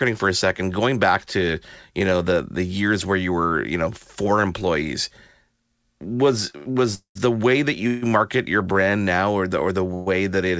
for a second, going back to you know the the years where you were you know four employees, was was the way that you market your brand now, or the or the way that it